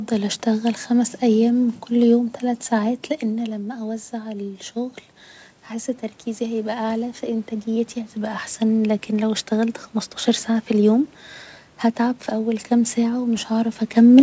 افضل اشتغل خمس أيام كل يوم تلات ساعات لان لما أوزع الشغل هحس تركيزي هيبقى اعلى ف إنتاجيتي هتبقى احسن لكن لو اشتغلت خمستاشر ساعة في اليوم هتعب في اول كام ساعة و مش هعرف أكمل